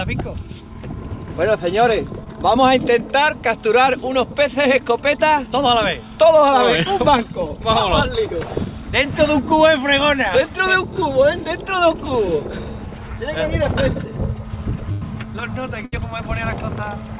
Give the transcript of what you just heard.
Pisco. Bueno, señores, vamos a intentar capturar unos peces escopeta. Todos a la vez. Todos a la vez. Un banco. Vámonos. Vamos Dentro de un cubo de fregona. Dentro de un cubo, ¿eh? Dentro de un cubo. Tiene que ir de frente. Los notas que yo como me ponía las cosas